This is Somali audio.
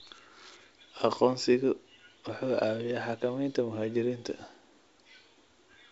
Aqoonsigu wuxuu caawiyaa xakameynta muhaajiriinta.